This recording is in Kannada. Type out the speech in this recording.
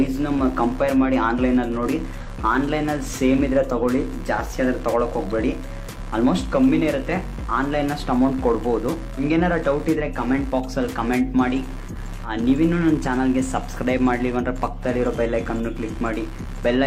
ಪ್ರೈಸ್ನ ಕಂಪೇರ್ ಮಾಡಿ ಆನ್ಲೈನಲ್ಲಿ ನೋಡಿ ಆನ್ಲೈನಲ್ಲಿ ಸೇಮ್ ಇದ್ರೆ ತಗೊಳ್ಳಿ ಜಾಸ್ತಿ ಆದರೆ ತೊಗೊಳಕ್ಕೆ ಹೋಗಬೇಡಿ ಆಲ್ಮೋಸ್ಟ್ ಕಮ್ಮಿನೇ ಇರುತ್ತೆ ಆನ್ಲೈನಷ್ಟು ಅಮೌಂಟ್ ಕೊಡ್ಬೋದು ನಿಮ್ಗೇನಾರ ಡೌಟ್ ಇದ್ದರೆ ಕಮೆಂಟ್ ಬಾಕ್ಸಲ್ಲಿ ಕಮೆಂಟ್ ಮಾಡಿ ನೀವಿನ್ನೂ ನನ್ನ ಚಾನಲ್ಗೆ ಸಬ್ಸ್ಕ್ರೈಬ್ ಅಂದರೆ ಪಕ್ಕದಲ್ಲಿರೋ ಬೆಲ್ಲೈಕನ್ನು ಕ್ಲಿಕ್ ಮಾಡಿ